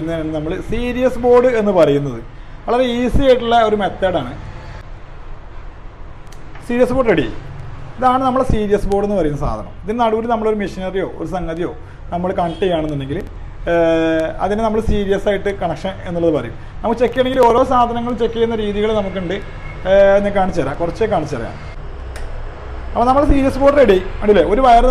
ചെയ്യുന്നതിനാണ് നമ്മൾ serious board എന്ന് പറയുന്നത് വളരെ ഈസി ആയിട്ടുള്ള ഒരു മെത്തേഡാണ് സീരിയസ് ബോർഡ് റെഡി ഇതാണ് നമ്മൾ സീരിയസ് ബോർഡ് എന്ന് പറയുന്ന സാധനം ഇതിന് നടുവിൽ നമ്മളൊരു മെഷീനറിയോ ഒരു സംഗതിയോ നമ്മൾ കണക്ട് ചെയ്യുകയാണെന്നുണ്ടെങ്കിൽ അതിനെ നമ്മൾ സീരിയസ് ആയിട്ട് കണക്ഷൻ എന്നുള്ളത് പറയും നമുക്ക് ചെക്ക് ചെയ്യണമെങ്കിൽ ഓരോ സാധനങ്ങളും ചെക്ക് ചെയ്യുന്ന രീതികൾ നമുക്കുണ്ട് ഞാൻ കാണിച്ചു തരാം കുറച്ചേ കാണിച്ചു തരാം അപ്പോൾ നമ്മൾ സീരിയസ് ബോർഡ് റെഡി അടിയില്ലേ ഒരു വയർ